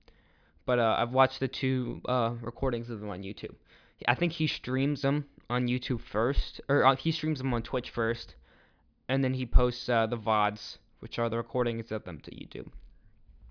but uh, I've watched the two uh, recordings of them on YouTube. I think he streams them on YouTube first, or uh, he streams them on Twitch first, and then he posts uh, the VODs, which are the recordings of them, to YouTube.